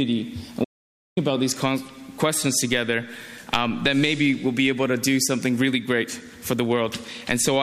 and about these questions together, um, then maybe we'll be able to do something really great for the world. And so